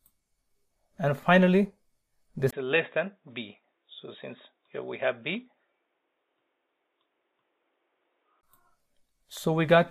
and finally this is less than b so since here we have b so we got